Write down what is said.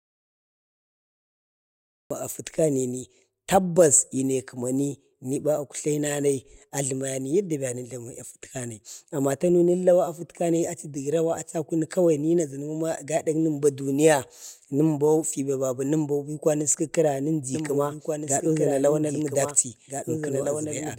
kəma afətkaneni tabbas iyne kəmani yuba uktlenani a jləmiya yadda be nəjlami afətkanai. amma tanau na lawi afətkanai aci dək rawa aci a kunək kawai ni naʒəni gada nəmba duniya, nəmbo fiba baba nəmboba nəsku kəra, nənji kəma na nalwi nalmədak ʒmcho aʒubai a